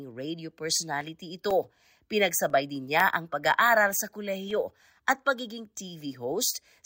radio personality ito. Pinagsabay din niya ang pag-aaral sa kolehiyo at pagiging TV host